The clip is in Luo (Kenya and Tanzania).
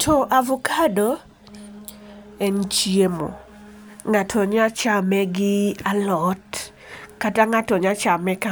to avokado en chiemo . Ng'ato nya chame gi alot kata ng'ato nya chame